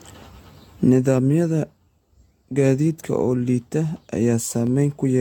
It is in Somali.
Nidaamyada gaadiidka oo liita ayaa saameyn ku